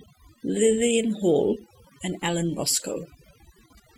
Lillian Hall and Alan Roscoe.